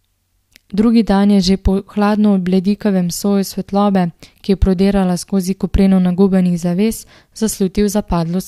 Drugi dan je že po hladno bledikavem soju svetlobe, ki je prodirala skozi kopreno nagubanih zaves, zaslutil zapadlost